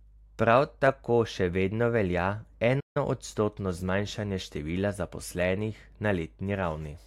Prav tako še vedno velja enoodstotno zmanjšanje števila zaposlenih na letni ravni.